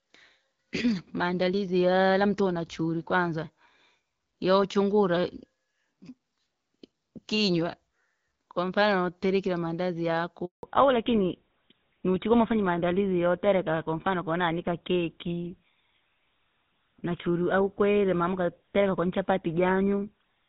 maandalizi yalomto na churi kwanza, ya chungura kinywa, kwa mfano waterekira maandazi yaku, au lakini nuchukwafanye maandalizi yotereka. Kwa mfano koninani kakekii, nachuri ahu kwerire mamwakatenga kononani chapatti janyu,